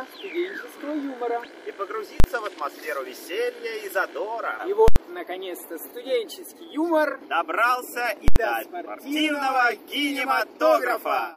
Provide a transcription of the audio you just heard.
студенческого юмора. И погрузиться в атмосферу веселья и задора. И вот, наконец-то, студенческий юмор добрался и, до спортивного кинематографа.